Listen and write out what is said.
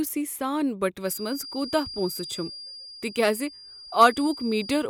سان بٔٹوس منٛز کوتاہ پونٛسہٕ چھُم تہ کیٛاز آٹوٗہُک میٖٹر